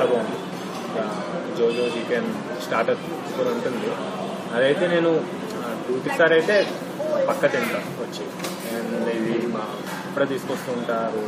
బాగుంది జోజో chicken starter super ఉంటుంది అదైతే నేను టూ త్రీ ఒకసారి అయితే పక్క తింటాను వచ్చి అండ్ ఇది మా కూడా తీసుకొస్తూ ఉంటారు